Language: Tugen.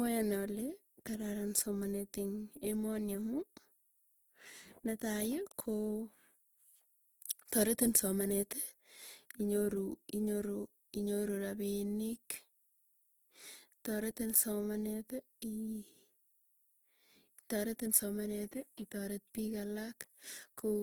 Amwae ane ale, kararan somanet eng emoni amu, ne tai i koo taretin somanet ii inyoru inyoru inyoru rabiinik taretin somanet i itaretin somanet i itaret biik alak